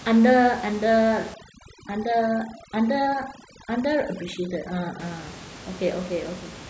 under~ under~ under~ under~ underappreciated ah ah okay okay okay